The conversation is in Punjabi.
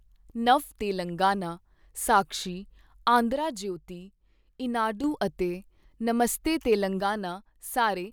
ਨਵ ਤੇਲੰਗਾਨਾ, ਸਾਕਸ਼ੀ, ਆਂਧਰਾ ਜਯੋਤੀ, ਈਨਾਡੂ ਅਤੇ ਨਮਸਤੇ ਤੇਲੰਗਾਨਾ ਸਾਰੇ